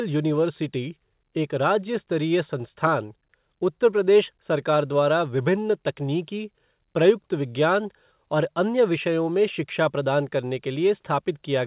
university, एक राज्य स्तरीय संस्थान, उत्तर प्रदेश सरकार द्वारा विभिन्न तकनीकी, प्रयुक्त विज्ञान और अन्य विषयों में शिक्षा प्रदान करने के लिए स्थापित किया